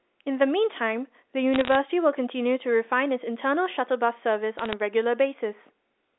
in the meantime the university will continue to refine its internal shuttle bus service on a regular basis